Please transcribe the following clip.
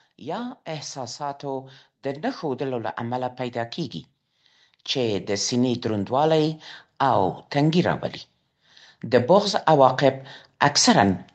یا احساساتو د نه ښودلو له امله پیدا کېږي، چې د سینې دروندوالی او تنګي راولي. د بغض عواقب اکثرا